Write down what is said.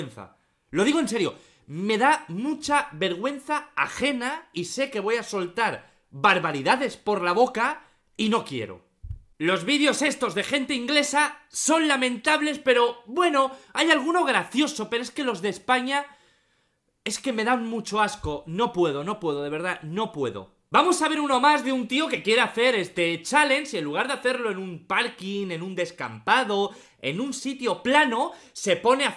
vergüenza. Lo digo en serio, me da mucha vergüenza ajena y sé que voy a soltar barbaridades por la boca y no quiero. Los vídeos estos de gente inglesa son lamentables, pero bueno, hay alguno gracioso, pero es que los de España es que me dan mucho asco. No puedo, no puedo, de verdad, no puedo. Vamos a ver uno más de un tío que quiere hacer este challenge y en lugar de hacerlo en un parking, en un descampado, en un sitio plano, se pone a